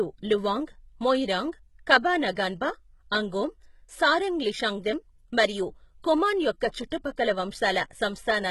లువాంగ్, మోయిరాంగ్, ఖబా నగాన్బా, అంగోమ్, సారంగ్ లీషాంగ్థెమ్ మరియు ఖుమాన్ యొక్క చుట్టుపక్కల వంశాల సంస్థానాలను